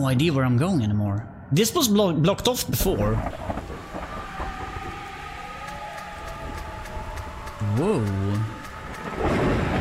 idea where I'm going anymore. This was blo blocked off before. Whoa.